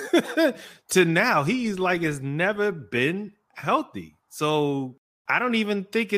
to now, he's like has never been healthy. So I don't even think